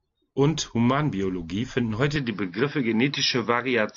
und Humanbiologie finden heute die Begriffe genetische Variation